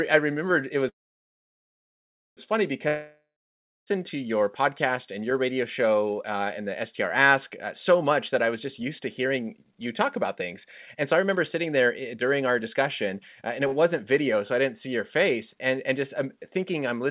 re- I remembered it was funny because to your podcast and your radio show uh, and the STR Ask uh, so much that I was just used to hearing you talk about things. And so I remember sitting there eh, during our discussion, uh, and it wasn't video, so I didn't see your face, and and just um, thinking I'm